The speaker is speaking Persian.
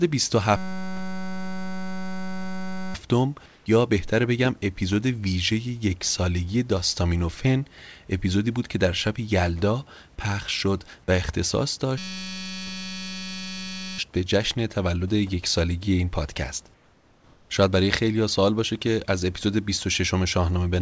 27 یا بهتر بگم اپیزود ویژه یک سالگی داستامینوفن اپیزودی بود که در شب یلدا پخش شد و اختصاص داشت به جشن تولد یک سالگی این پادکست شاید برای خیلی ها سوال باشه که از اپیزود 26 شاهنامه به